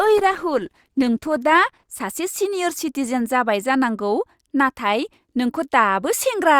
ओइ राहुल, नोंथ' दा सासे सिनियर सिटिजेन जाबाय जानांगौ, नाथाय नोंखौ दाबो सेंग्रा